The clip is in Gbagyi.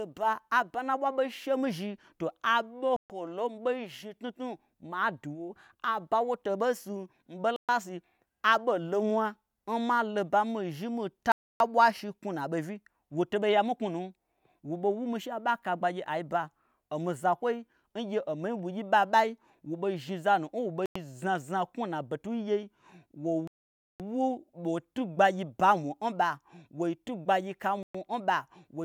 oba aba n na ɓwa ɓei shemi zhi to aɓo holo n mi ɓei zhni tnutnu ma duwo aɓa n wo to ɓei sim mi ɓei lasi. aɓolo n mwa n ma lo oba mii zhi mii tabwashi knwunu aɓo vyi. Woto bei yami n knwunum. woɓo wumi she aɓaka gbagyi aiba omi zakwoi ngye omihni ɓugyi ɓaɓai, wo ɓai zhni zanu n wo ɓei znazna n na betugyei woi wu woi tu gbagyi ba mwui n ɓa, woi tu gbagyi ka mwui n ɓa. woi